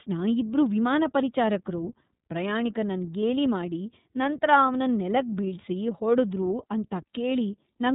ಇಬ್ರು ವಿಮಾನ ಪರಿಚಾರಕ್ರು ಪ್ರಯಾಣಿಕನನ್ ಗೇಲಿ ಮಾಡಿ ನಂತ್ರ ಅವನನ್ ನೆಲಕ್ಕೆ ಬೀಳ್ಸಿ ಹೊಡೆದ್ರು ಅಂತ ಕೇಳಿ ನಂಗ್